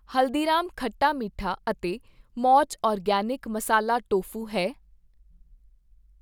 ਹਲਦੀਰਾਮਜ ਖੱਟਾ ਮਿੱਠਾ ਅਤੇ ਮੌਜ ਆਰਗੈਨਿਕ ਮਸਾਲਾ ਟੋਫੂ ਹੈ